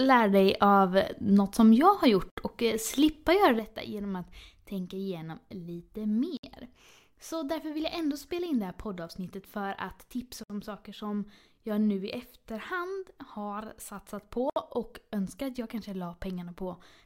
lära dig av något som jag har gjort och eh, slippa göra detta genom att tänka igenom lite mer. Så därför vill jag ändå spela in det här poddavsnittet för att tipsa om saker som jag nu i efterhand har satsat på och önskar att jag kanske la pengarna på